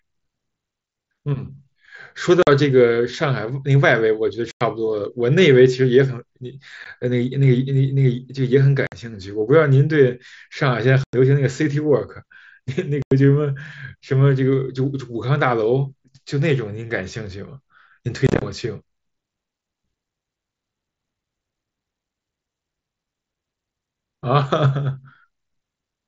嗯，说到这个上海那个外围，我觉得差不多了。我内围其实也很，你呃那个那个那个那个就也很感兴趣。我不知道您对上海现在很流行那个 city walk，那那个就什么什么这个就就武康大楼，就那种您感兴趣吗？您推荐我去吗？啊，